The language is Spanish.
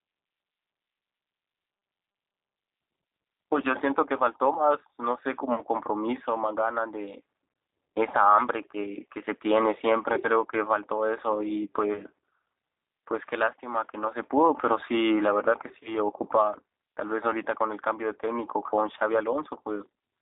Pues yo siento que faltó más, no sé, como compromiso, más ganas de esa hambre que, que se tiene siempre, creo que faltó eso y pues Pues qué lástima que no se pudo, pero sí, la verdad que sí ocupa, tal vez ahorita con el cambio de técnico con Xavi Alonso, pues